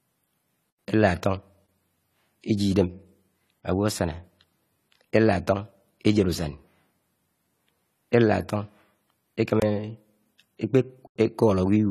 eĺád átọn ejẹd usan elad átọn ekạmạ ekṕe eḱo̱lo agwo